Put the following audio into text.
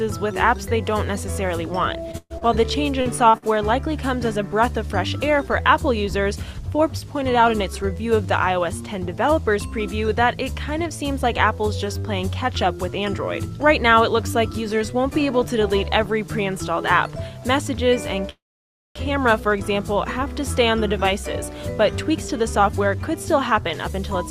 with apps they don't necessarily want. While the change in software likely comes as a breath of fresh air for Apple users, Forbes pointed out in its review of the iOS 10 developers preview that it kind of seems like Apple's just playing catch up with Android. Right now, it looks like users won't be able to delete every pre installed app. Messages and camera camera, for example, have to stay on the devices, but tweaks to the software could still happen up until its